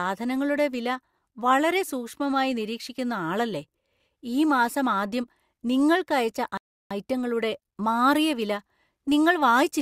സാധനങ്ങളുടെ വില വളരെ സൂക്ഷ്മമായി നിരീക്ഷിക്കുന്ന ആളല്ലേ? ഈ മാസം ആദ്യം നിങ്ങൾക്ക് അയച്ച ഐറ്റങ്ങളുടെ മാറിയ വില നിങ്ങൾ വായിച്ചില്ലെന്നോ?